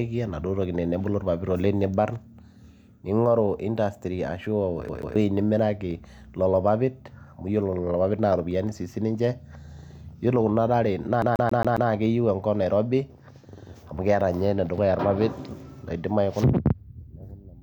enaduo toki naa enebulu irpapit oleng nibarrn, ning'oru industry ashu ewueji nimiraki lolo papit amu yiolo lolo papit naa iropiyiani sii siniche yiolo kuna tare naa keyieu enkop nairobi amu keeta ninye enedukuya irpapit loidim aikuna neeku ina embaye